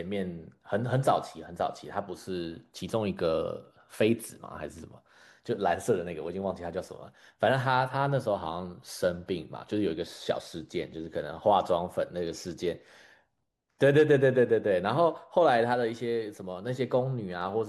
面很很早期，很早期，它不是其中一个妃子嘛，还是什么？就蓝色的那个，我已经忘记它叫什么了反正他他那时候好像生病嘛，就是有一个小事件，就是可能化妆粉那个事件。对对对对对对对。然后后来他的一些什么那些宫女啊，或是